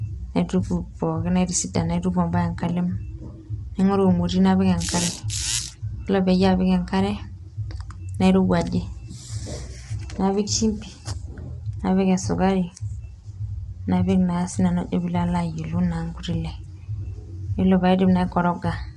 naituku mpaka enkalem naituku emoti napik enkare ,yiolo pee apik enkare nairowajie ,napik shumbi ,napik sukari ,napik naa ajo sii nanu pee ilo ayiolou nkuti le.yiolo pee aidip naikoroga